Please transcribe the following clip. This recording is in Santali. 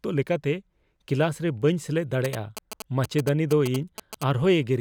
ᱞᱮᱠᱟᱛᱮ ᱠᱞᱟᱥ ᱨᱮ ᱵᱟᱹᱧ ᱥᱮᱞᱮᱫ ᱫᱟᱲᱮᱭᱟᱜᱼᱟ, ᱢᱟᱪᱮᱫᱟᱹᱱᱤ ᱫᱚ ᱤᱧ ᱟᱨᱦᱚᱸᱭ